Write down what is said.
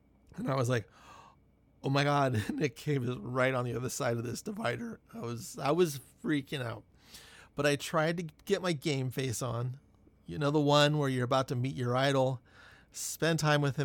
and I was like, oh my god, Nick Cave is right on the other side of this divider. I was I was freaking out. But I tried to get my game face on. You know the one where you're about to meet your idol, spend time with him